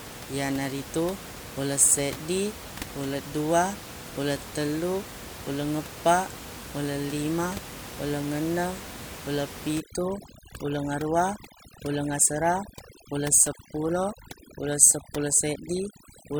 yanaritu ulesseddi uleddua ulettellu uleng eppa ulellima ulengenneng uleppitu uleng aruwa uleng asera ulesseppulo ulesseppulo seddi